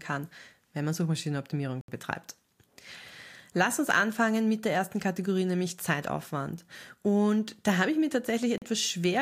kann, wenn man Suchmaschinenoptimierung betreibt. Lass uns anfangen mit der ersten Kategorie, nämlich Zeitaufwand. Und da habe ich mir tatsächlich etwas schwer